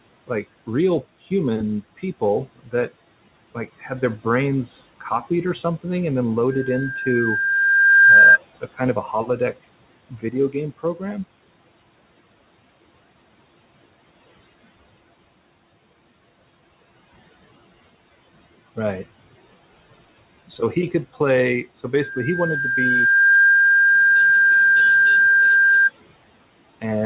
like real human people that like had their brains copied or something and then loaded into uh, a kind of a holodeck video game program. Right. So he could play. So basically, he wanted to be like the captain of this starship. And